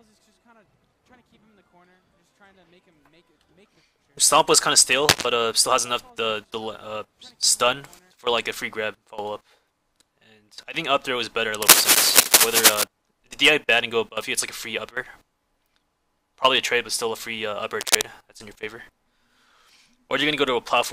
is just kind of trying to keep him in the corner, just trying to make him make it. Make it. Stomp was kind of stale, but uh, still has enough the, uh, the uh, stun for like a free grab follow up. And I think up throw is better at low percents. Whether uh, the DI bad and go above you, it's like a free upper, probably a trade, but still a free uh, upward trade. That's in your favor. Or you're going to go to a platform